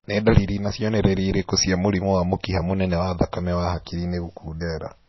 Nĩ ndariri na cionereria irĩkũ cia mũrimũ wa mũkiha mũnene wa thakame wa hakiri-inĩ gũkundera